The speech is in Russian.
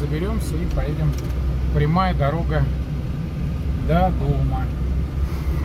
заберемся и поедем. Прямая дорога до дома.